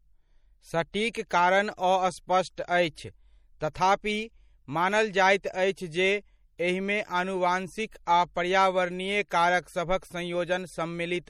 सटीक कारण अस्पष्ट अछि, तथापि, मानल जाइत अछि जे एहिमे आनुवंशिक आ पर्यावरणीय कारकसभक संयोजन सम्मिलित